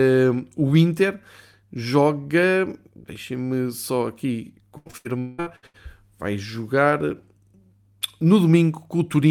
um, o Inter joga Deixem-me só aqui confirmar. Vai jogar no domingo com o Turino